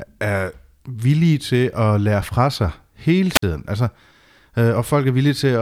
er villige til at lære fra sig hele tiden. Altså, øh, og folk er villige til